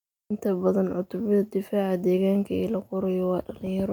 Inta badan cutubyada difaaca deegaanka ee la qorayo waa dhalinyaro.